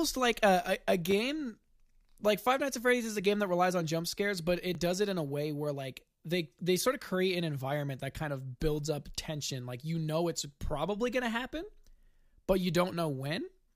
like a, a, a game like Five Nights at Freddy's is a game that relies on jump scares, but it does it in a way where like they they sort of create an environment that kind of builds up tension. Like you know it's probably gonna happen, but you don't know when.